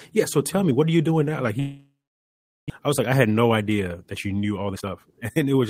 Yeah, so tell me, what are you doing now? Like he I was like, I had no idea that you knew all this stuff, and it was